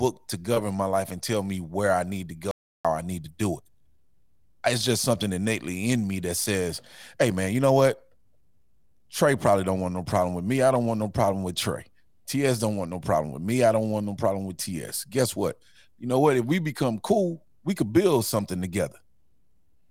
book to govern my life and tell me where I need to go how I need to do it. It's just something innately in me that says, "Hey, man, you know what? Trey probably don't want no problem with me. I don't want no problem with Trey. TS don't want no problem with me. I don't want no problem with TS. Guess what? You know what? If we become cool, we could build something together.